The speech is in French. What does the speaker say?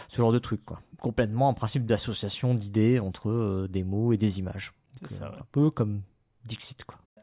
ce genre de truc quoi. Complètement un principe d'association d'idées entre des mots et des images. Un peu comme Dixit quoi.